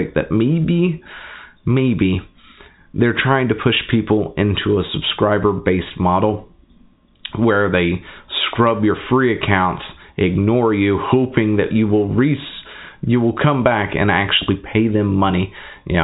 that maybe, maybe they're trying to push people into a subscriber based model where they scrub your free accounts, ignore you, hoping that you will re you will come back and actually pay them money, you